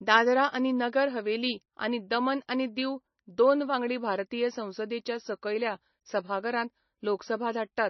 दादरा आनी नगर हवेली आनी दमन आनी दीऊ दोन वांगडी भारतीय संसदेच्या सकयल्या सभाघरांत लोकसभा धाडटात.